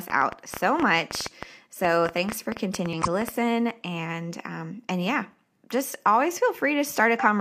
out so much. So thanks for continuing listen, and um, and yeah, just always feel free to start a